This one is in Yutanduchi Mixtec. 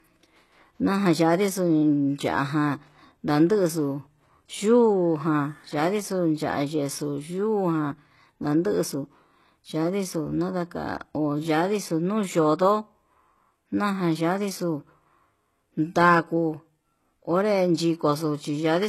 na'a yandixo ya'á ján nanduxu yuu ján yandixo ya'a yexoo yuu ján ndaduxu chandixo nadaka ho yandixo no'o yondo naján yandixo ndakuu onre yukuxo chiyandixon